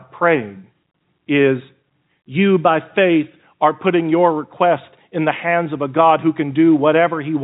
praying is you by faith are putting your request in the hands of a God who can do whatever he